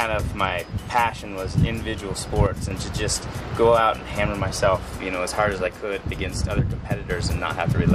of my passion was individual sports and to just go out and hammer myself you know as hard as I could against other competitors and not have to rely